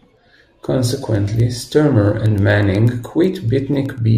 Consequently Sturmer and Manning quit Beatnik